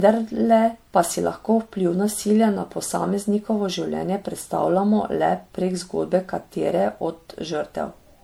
Vendarle pa si lahko vpliv nasilja na posameznikovo življenje predstavljamo le prek zgodbe katere od žrtev.